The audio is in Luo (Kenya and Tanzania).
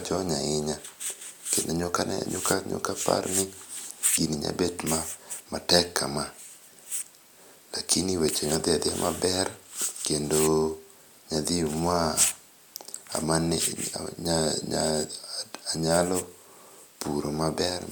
ajony ahinya kendo nok ane nok apar ni gini nyabet matek kama. Lakini weche ne odhi adhiya maber kendo ne wadhi ma anyalo puro maber